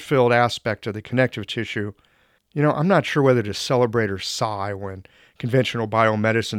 filled aspect of the connective tissue. You know, I'm not sure whether to celebrate or sigh when conventional biomedicine